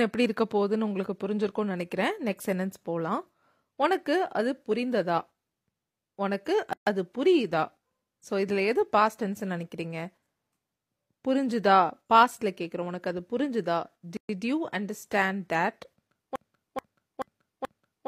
எப்படி இருக்க போகுதுன்னு உங்களுக்கு புரிஞ்சிருக்கோன்னு நினைக்கிறேன் நெக்ஸ்ட் சென்டென்ஸ் போகலாம் உனக்கு அது புரிந்ததா உனக்கு அது புரியுதா ஸோ இதில் எது பாஸ்ட் டென்ஸ்ன்னு நினைக்கிறீங்க புரிஞ்சுதா பாஸ்டில் கேட்குறோம் உனக்கு அது புரிஞ்சுதா டிட் யூ அண்டர்ஸ்டாண்ட் தேட்